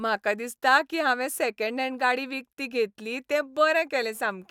म्हाका दिसता की हांवें सॅकॅंड हॅंड गाडी विकती घेतली तें बरें केलें सामकें.